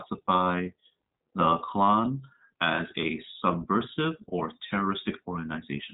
classify the Klan as a "subversive or terrorist organization".